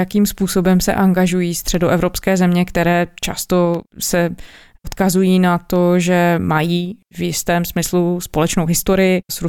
jakým způsobem se angažují středoevropské země, které často se odkazují na to, že mají v jistém smyslu společnou historii s